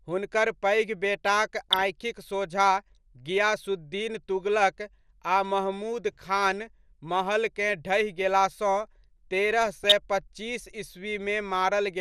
हुनकर पैघ बेटाक आँखिक सोझा गियासुद्दीन तुगलक आ महमूद खान महलकेँ ढहि गेलासँ तेरह सए पच्चीस ईस्वीमे मारल